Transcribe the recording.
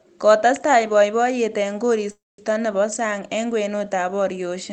Kotestai boiboiyet eng koristo nebo sang eng kwenutab boriosiek